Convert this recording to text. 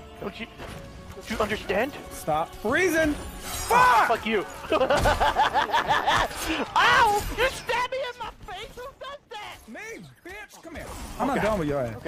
you? Don't you understand? Stop freezing! Fuck! fuck you. Ow! You stabbed me in my face! Who does that? Me, bitch! Come here. I'm not done with your ass. Okay.